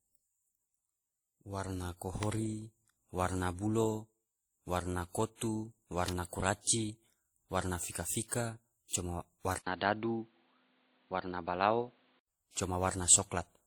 Warna kohori, warna bulo, warna kotu, warna kuraci, warna fika fika, coma warna dadu, warna balao coma warna soklat.